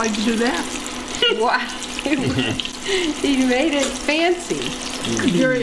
Why'd you do that? Why? he, made it fancy. Your,